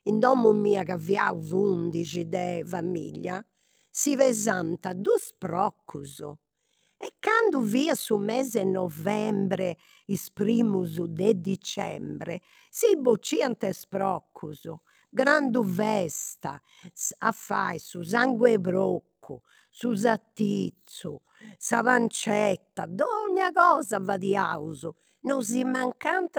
In domu mia ca fiaus undixi de familia, si pesant dus procus. E candu fiat su mes'e novembre, is primus de dicembre, si is procus. Grandu festa, a fai su sangu'e procu, su sartizzu, sa pancetta, donnia cosa fadiaus, non si mancant